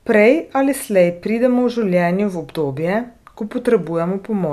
Prej ali slej pridemo v življenju v obdobje, ko potrebujemo